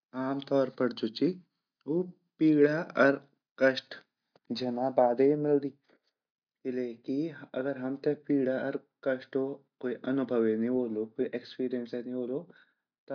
आम तोर पर जु ची उ पीड़ा अर कष्ट झेना बाद ही मिलदी किले की अगर हमते पीड़ा अर कष्टों क्वे अनुभव नी वोलु क्वे एक्सपेरिंस ही नी वोलु